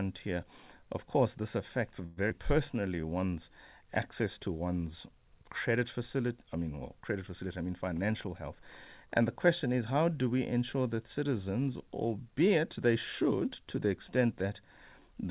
frontier. Of course, this affects very personally one's access to one's credit facility, I mean, well, credit facility, I mean financial health. And the question is how do we ensure that citizens, albeit they should, to the extent that they